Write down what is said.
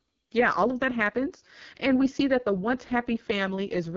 yeah, all of that happens. And we see that the once happy family is